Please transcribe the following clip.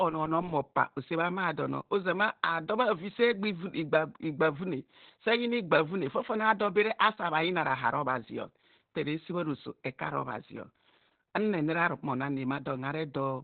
onor nor mmo pa ose bhama uber ozoma ado asa bha yina rahara obhazi nterese bharo so eku ara obhazi, nnenerar mmona remadon aredo